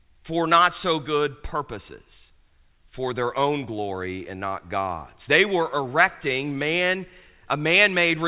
for not so good purposes, for their own glory and not God's. They were erecting man a man-made